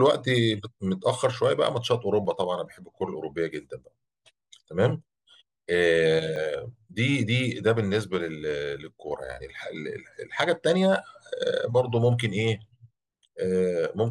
الوقت متاخر شويه بقى ماتشات اوروبا طبعا انا بحب الكوره الاوروبيه جدا بقى تمام آه، دي دي ده بالنسبه لل- للكوره يعني الح- ال- الحاجه التانيه آه، برضو ممكن ايه آه،